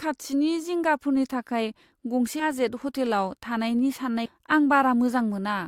रैखाथिनि जिंगाफोरनि थाखाय गंसे बाजेट हटेलाव थानायनि साननायखौ आं बारा मोजां मोना।